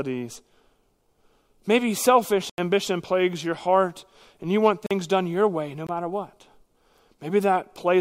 abilities. Maybe selfish ambition plagues your heart and you want things done your way no matter what. Maybe that plays